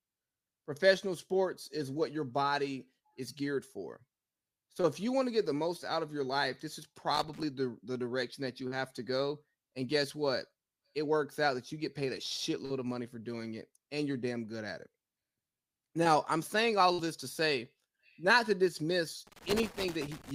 Professional sports is what your body is geared for. So if you want to get the most out of your life, this is probably the, the direction that you have to go. And guess what? It works out that you get paid a shitload of money for doing it and you're damn good at it. Now, I'm saying all of this to say, not to dismiss anything that he,